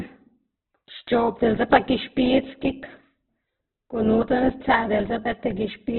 xc̲h̲oꞌb diꞌltse ba gix bidz gik gunu dzen stsëꞌ diꞌlte beta gix bidz